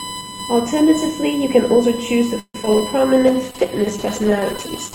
alternatively you can also choose to follow prominent fitness personalities